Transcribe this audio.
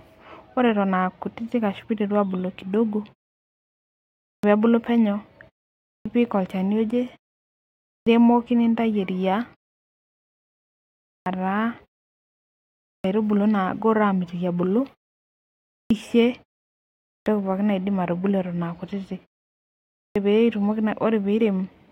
ore atan aa kutitik pebulu penyo nipik olchani ojeniremoki nintau eria ataa nkaitibulu namitiki ebulu nirishie entoki pookki naidim atorishie atan aa kutitik ore pirem